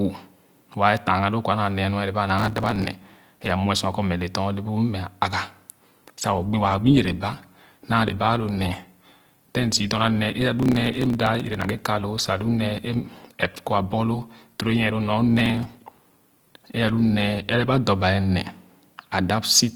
ih waa tanga loo kɔ a naa nie’a nu ẽ leba ya a naa dap ame e a muɛ sua kɔ mɛ letɔn o le bu m mɛ a gor sa waa gbe yereba naa le baa lo nee then zü dorna nee e alu nee mda yere naghe ka loo sa hu nee e ɛp kɔ aborloo tere nyie loo nor nee e alu nee ɛraba dɔ bɛɛn ne a dap si